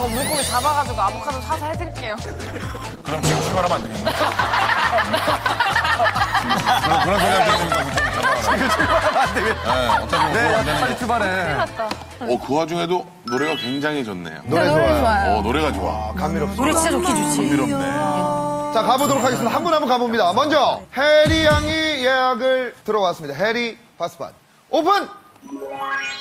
물고기 잡아가지고 아보카도 사서 해드릴게요. 그럼 지금 출발하면 안 되겠네. 그런, 그런 소리 안 들으니까 무조 출발하면 안 되겠네. 네, 어차피 네, 빨리 출발해. 어, 그 와중에도 노래가 굉장히 좋네요. 네, 노래 좋아요. 어, 노래가 좋아. 아, 감미롭습니다. 노래 진짜 좋긴 좋지. 흥미롭네. 자 가보도록 하겠습니다. 한 분 한 분 가봅니다. 먼저 해리 양이 예약을 들어왔습니다. 해리 파스판 오픈.